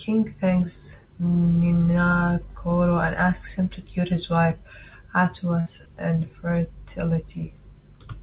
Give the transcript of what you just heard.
king thanks Nianankoro and asks him to cure his wife Attou's infertility.